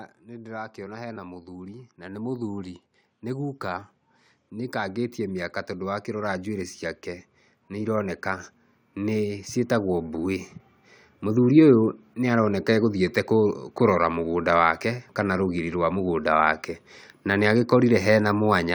nĩ ndĩrakĩona hena mũthuri, na nĩ mũthuri, nĩ guka, nĩaikangĩtie mĩaka tondũ wakĩrora njuĩrĩ ciake, nĩ ironeka nĩ, ciĩtagwo mbuĩ. Mũthuri ũyũ nĩ aroneka egũthiĩte kũrora mũgũnda wake kana rũgiri rwa mũgũnda wake na nĩ agĩkorire hena mwanya